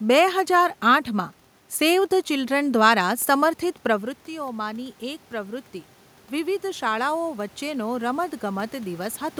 બે હજાર આઠમાં, સેવ ધ ચિલ્ડ્રન દ્વારા સમર્થિત પ્રવૃત્તિઓમાંની એક પ્રવૃત્તિ વિવિધ શાળાઓ વચ્ચેનો રમતગમત દિવસ હતો.